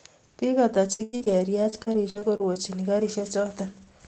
Bik Ata che kikeriach garisiek korwachini garisiechoto